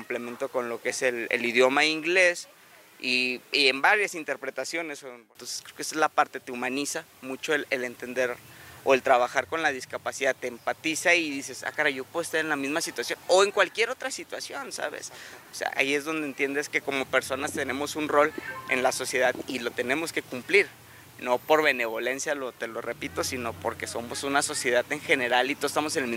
complemento con lo que es el, el idioma inglés, y, en varias interpretaciones. Entonces creo que esa es la parte, te humaniza mucho el, el, entender o el trabajar con la discapacidad, te empatiza y dices, ah, cara, yo puedo estar en la misma situación o en cualquier otra situación, ¿sabes? O sea, ahí es donde entiendes que como personas tenemos un rol en la sociedad y lo tenemos que cumplir. No por benevolencia, lo, te lo repito, sino porque somos una sociedad en general y todos estamos en el